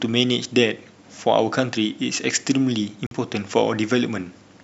manage there for our country is extremely important for our development